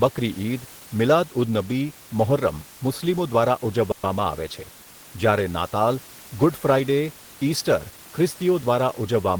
બકરી ઈદ, મિલાદ ઉન નબી, મોહર્રમ મુસ્લિમો દ્વારા ઉજવવામાં આવે છે જ્યારે નાતાલ, ગુડ ફ્રાઇડે, ઇસ્ટર ખ્રિસ્તીઓ દ્વારા ઉજવવામાં